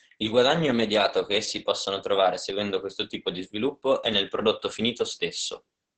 Il guadagno immediato che essi possono trovare seguendo questo tipo di sviluppo è nel prodotto finito stesso.